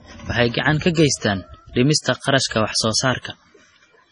Waxay gacan ka geystaan ??dhimista kharashka wax soo saarka.